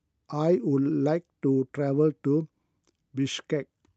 I would like to travel to Bishkek